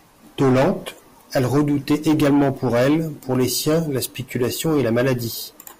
Dolente, elle redoutait également pour elle, pour les siens, la spéculation et la maladie.